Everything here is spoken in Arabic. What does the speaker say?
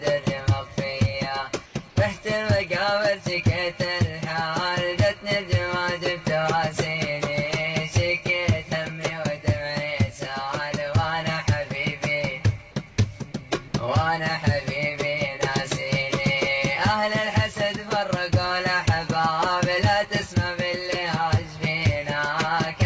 بالدرج مخفية رحت المقابر شكيت الحال جتني الجمع جبت واسيلي شكيت همي ودمعي سال وانا حبيبي وانا حبيبي أهل الحسد فرقونا حباب لا تسمع باللي هاج فينا